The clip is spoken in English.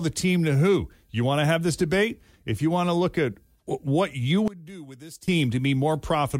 the team to who? You want to have this debate? If you want to look at w- what you would do with this team to be more profitable,